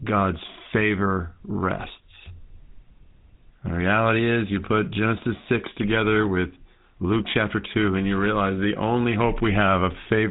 God's favor rests. The reality is, you put Genesis 6 together with Luke chapter 2, and you realize the only hope we have of favor